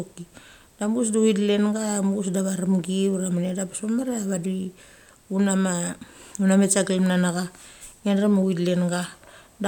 koki. Da mochaves da uthi delang cha mochaves da varemgi ura minia da bes mamar cha vadi. Da